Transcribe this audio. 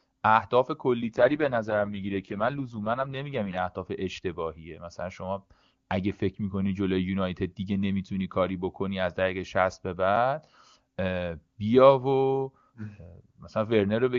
اهداف کلیتری به نظرم میگیره که من لزوما هم نمیگم این اهداف اشتباهیه مثلا شما اگه فکر میکنی جلوی یونایتد دیگه نمیتونی کاری بکنی از دقیقه 60 به بعد بیا و مثلا ورنر رو